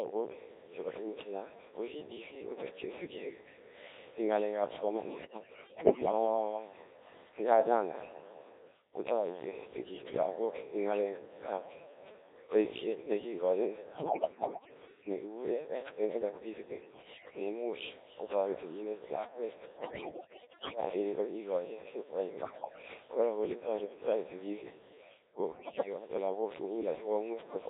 lagok chepa tuguuk che chang'. Ko CBC koteschin sikiik eng' ng'alek ap somanet. Nguno nga chang'an ko tareti sikiik lagok eng' ng'alek ap poishet ne kikachin anan ko ne kikure extended activity ne imuch kotaret sikindet lakwet koyai kasit ne kakikachi sip koyai eng' gaa. Kora ole taretitai sikiik ko koyakta lagok sukul asikomuch